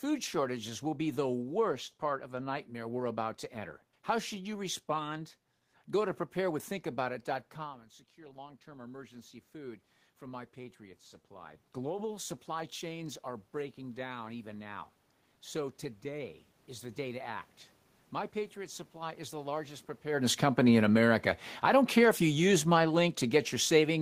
food shortages will be the worst part of the nightmare we're about to enter. How should you respond? Go to preparewiththinkaboutit.com and secure long term emergency food from My Patriot Supply. Global supply chains are breaking down even now. So today is the day to act. My Patriot Supply is the largest preparedness company in America. I don't care if you use my link to get your savings